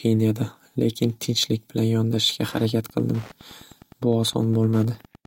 qiyin edi lekin tinchlik bilan yondashishga harakat qildim bu oson bo'lmadi.